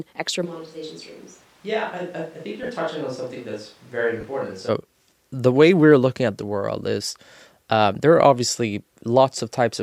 extra monetization streams yeah I, I think you're touching on something that's very important so the way we're looking at the world is um, there are obviously lots of types